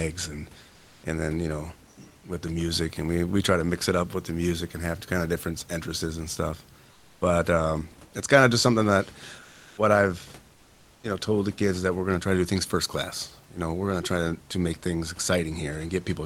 and and then you know with the music. And we we try to mix it up with the music and have kind of different entrances and stuff. But um, it's kind of just something that what I've you know told the kids is that we're going to try to do things first class. You know, we're going to try to, to make things exciting here and get people